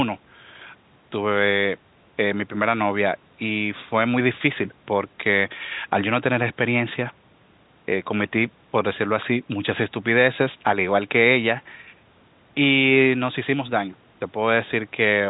tuve eh, mi primera novia y fue muy difícil porque al yo no tener experiencia eh, cometí, por decirlo así, muchas estupideces, al igual que ella, y nos hicimos daño. Te puedo decir que